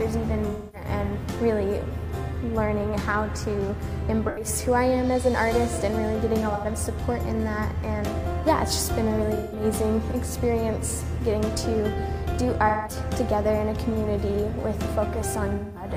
even and really learning how to embrace who I am as an artist and really getting a lot of support in that. And yeah, it's just been a really amazing experience getting to do art together in a community with focus on God